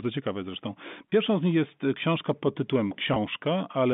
ciekawe zresztą. Pierwszą z nich jest e, książka pod tytułem Książka, ale